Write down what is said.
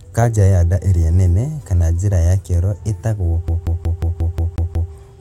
Kanja ya nda ĩrĩa nene kana njĩra ya kĩoro ĩtagwo